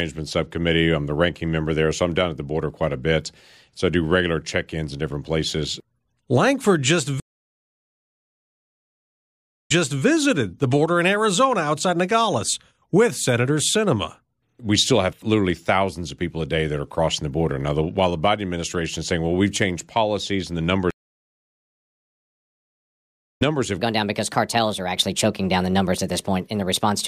management subcommittee. I'm the ranking member there, so I'm down at the border quite a bit. So I do regular check ins in different places. Lankford just visited the border in Arizona outside Nogales with Senator Sinema. We still have literally thousands of people a day that are crossing the border. Now, the, while the Biden administration is saying, well, we've changed policies and the numbers numbers have gone down because cartels are actually choking down the numbers at this point in the response